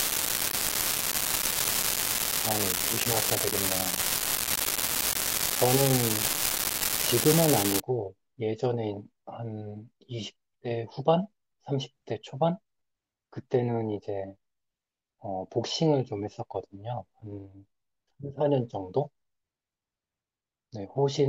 아유, 조심하셔야 되겠네요. 저는 지금은 아니고 예전에 한 20대 후반, 30대 초반 그때는 이제 어, 복싱을 좀 했었거든요. 한 삼, 4년 정도? 네,